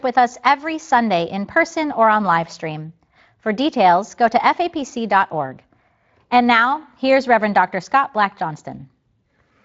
with us every Sunday in person or on live stream. For details, go to fapc.org. And now, here's Reverend Dr. Scott Black Johnston.